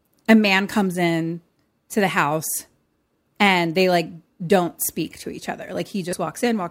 a man comes in to the house and they like don't speak to each other. Like he just walks in, walks